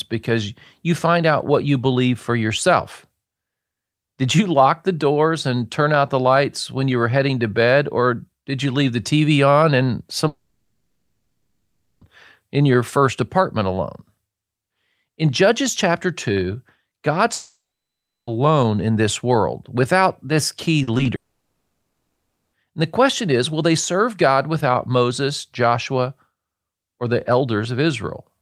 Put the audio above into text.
because you find out what you believe for yourself. Did you lock the doors and turn out the lights when you were heading to bed, or did you leave the TV on and some in your first apartment alone? In Judges chapter 2, God's alone in this world without this key leader, And the question is will they serve God without Moses, Joshua, or the elders of Israel?